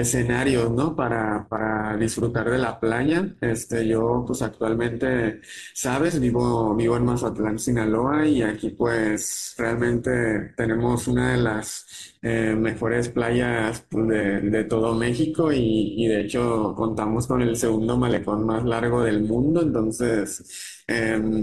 escenarios, ¿no? Para, para disfrutar de la playa. Este, yo pues actualmente... Sabes, vivo, vivo en Mazatlán, Sinaloa, y aquí pues realmente tenemos una de las eh, mejores playas pues, de, de todo México y, y de hecho contamos con el segundo malecón más largo del mundo, entonces em,